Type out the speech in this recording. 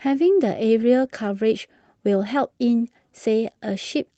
having the aerial coverage will help in say A ship